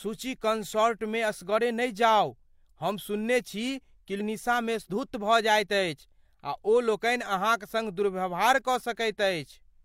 सुचि, कॉन्सर्टमे एकसरे नहि जाउ। हम सुनने छी कि निस्सा मे धुत भऽ जाएत अछि आ ओ लोकनि अहाँक सङ्ग दुर्व्यवहार कऽ सकैत अछि।